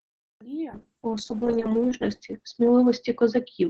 Гамалія — уособлення мужності, сміливості козаків,